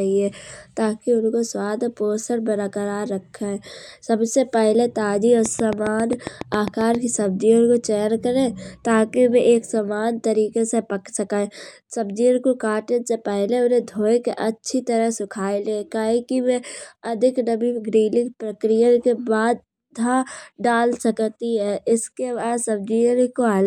चाहिए ताकि उनको स्वाद पोषण बरकरार रखाए। सबसे पहिले ताजी और समान आकार की सब्जियन को चयन करे। ताकि बे एक समान तरीके से पक सके। सब्जियन को काटन से पहिले उन्हे धोए के अच्छी तरह सुखाए लाए। कहे की बे अधिक डबिंग ग्रिलिंग प्रक्रियान के बाधा डाल सकती है। इसके बाद सब्जियन को